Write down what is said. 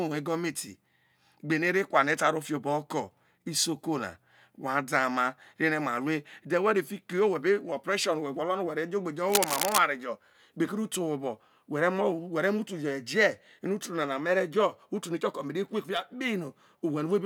uwo egometi gbe eno ero ekwa no a ta ro fioboho ke iso ko na wa da oma re ma rue then we ro fikio oppression ọ oware jo kpe kere u te owho bo we re mutu jo je no utu nana mere jo utu ni kiọkọ me kuku fie a kpe i no owhe nọ obi